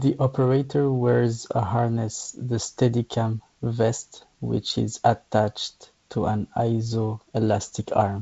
The operator wears a harness-the Steadicam "vest"-which is attached to an iso-elastic arm.